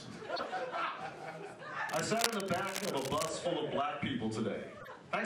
I sat in the back of a bus full of black people today. Thanks